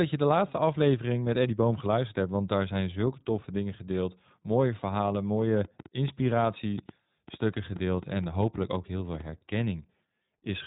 dat je de laatste aflevering met Eddie Boom geluisterd hebt, want daar zijn zulke toffe dingen gedeeld. Mooie verhalen, mooie inspiratiestukken gedeeld en hopelijk ook heel veel herkenning is